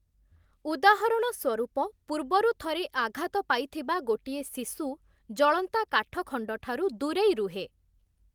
ଉଦାହରଣ ସ୍ଵରୂପ ପୂର୍ବରୁ ଥରେ ଆଘାତ ପାଇଥିବା ଗୋଟିଏ ଶିଶୁ, ଜଳନ୍ତା କାଠଖଣ୍ଡଠାରୁ ଦୂରେଇ ରୁହେ ।